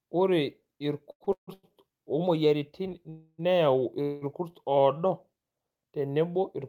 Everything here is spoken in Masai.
Ore irkurt omoyiaritin neyau irkut oodo tenebo